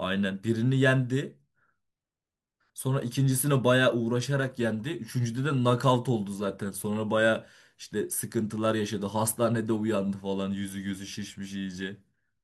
Aynen. Birini yendi. Sonra ikincisine bayağı uğraşarak yendi. Üçüncüde de knockout oldu zaten. Sonra bayağı işte sıkıntılar yaşadı. Hastanede uyandı falan. Yüzü gözü şişmiş iyice.